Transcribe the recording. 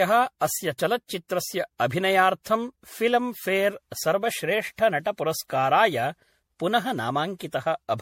अस्य चलच्चित्रस्य अभिनयार्थं फिल्म् फेर् सर्वश्रेष्ठनटपुरस्काराय पुनः नामाङ्कितः